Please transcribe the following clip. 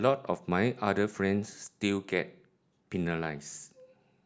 lot of my other friends still get penalised